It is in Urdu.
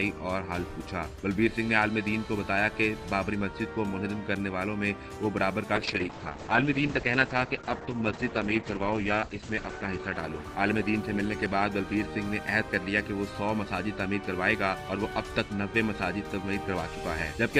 اور حال پوچھا بلبیر سنگھ نے عالم دین کو بتایا کہ بابری مسجد کو منظم کرنے والوں میں وہ برابر کا شریک تھا عالم دین کا کہنا تھا کہ اب تم مسجد تعمیر کرواؤ یا اس میں اپنا حصہ ڈالو عالم دین سے ملنے کے بعد بلبیر سنگھ نے عہد کر لیا کہ وہ سو مساجد تعمیر کروائے گا اور وہ اب تک نوے مساجد تعمیر کروا چکا ہے جبکہ